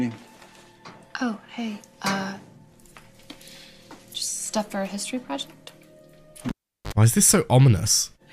reading? Oh, hey. Uh stuff for a history project? Why is this so ominous?